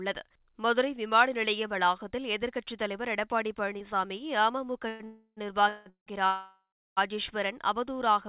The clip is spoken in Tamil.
மதுரை விமான நிலைய வளாகத்தில் எதிர்க்கட்சித் தலைவர் எடப்பாடி பழனிசாமியை அமமுக நிர்வாகி ராஜேஸ்வரன் அவதூறாக